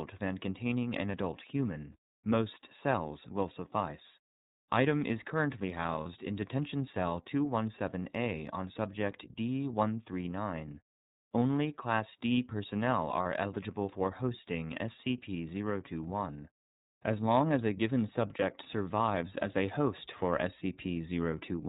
than containing an adult human. Most cells will suffice. Item is currently housed in detention cell 217A on subject D139. Only Class D personnel are eligible for hosting SCP 021. As long as a given subject survives as a host for SCP 021,